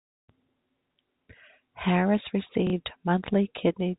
Harris received monthly kidney